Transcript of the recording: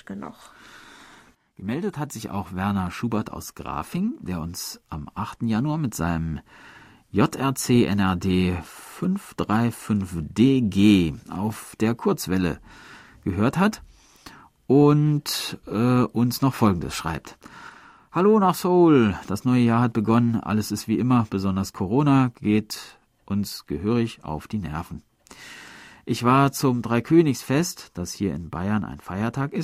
noch. Gemeldet hat sich auch Werner Schubert aus Grafing, der uns am 8. Januar mit seinem JRC NRD 535DG auf der Kurzwelle gehört hat und äh, uns noch Folgendes schreibt. Hallo nach Seoul. Das neue Jahr hat begonnen. Alles ist wie immer, besonders Corona geht uns gehörig auf die Nerven. Ich war zum Dreikönigsfest, das hier in Bayern ein Feiertag